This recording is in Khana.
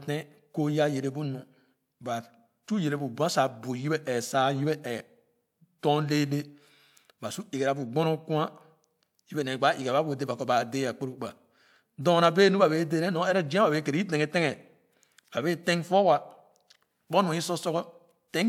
kooga yere bu nu ba su yere bu banh sa bui yebe ee sa yebe ee tɔn lẽẽlee ba sor egara bu gbonu kuan yebe nee gbaa iga babẽ ba kɔ ba dẽ akpunikpa dorna bee mu ba dẽ nee nor ere ziab bee keere itegategahba wee teg fuwa kpu nua i sor sorgor teg